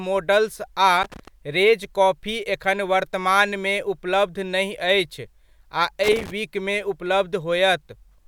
Moulds आ Rage coffee एखन वर्तमानमे उपलब्ध नहि अछि, आ एहि वीकमे उपलब्ध होयत।